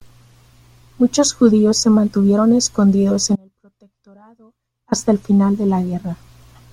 Muchos judíos se mantuvieron escondidos en hasta el final de la guerra.